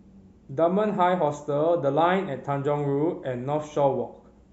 Dunman High Hostel The Line at Tanjong Rhu and Northshore Walk